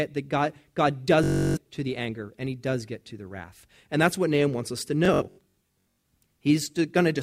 that God, God does get to the anger and He does get to the wrath. And that's what Nahum wants us to know. He's going to